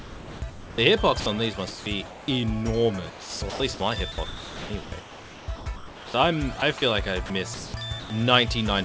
The hitbox on these must be enormous, or at least my hitbox would be anyway. So I'm, I feel like I miss 99%